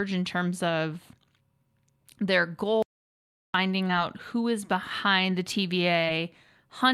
in terms of their goals finding out who is behind the TVA,